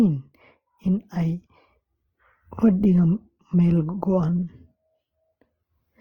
in ay fadhigaan meel go’an.